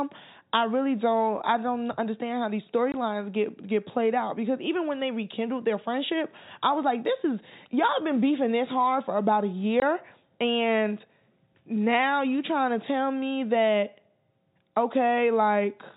I really don't I don't understand how these storylines get get played out because even when they rekindled their friendship, I was like, this is y'all been beefing this hard for about a year and now you trying to tell me that okay, like